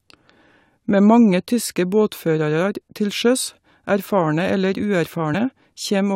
Med mange tyske båtførarar til sjøs , erfarne eller uerfarne , kjem